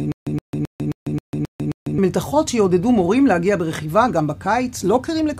הביניים? ומלתחות שיעודדו מורים להגיע ברכיבה גם בקיץ, לוקרים לא